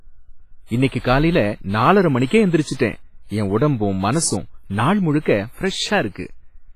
இன்னிக்கு காலைல நாலரை மணிக்கே எந்திரிச்சுட்டேன், என் உடம்பும் மனசும் நாள் முழுக்க ஃபிரெஷ்ஷா இருக்கு.